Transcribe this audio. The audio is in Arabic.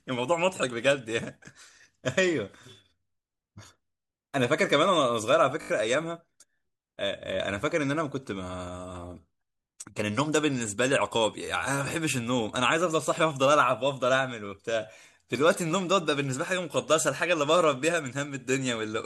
الموضوع مضحك بجد يعني ايوه انا فاكر كمان وانا صغير على فكرة ايامها آه، آه، انا فاكر ان انا كنت ما كان النوم ده بالنسبة لي عقاب يعني انا ما بحبش النوم انا عايز افضل صاحي وافضل العب وافضل اعمل وبتاع دلوقتي النوم دوت بقى بالنسبة لي حاجة مقدسة الحاجة اللي بهرب بيها من هم الدنيا واللي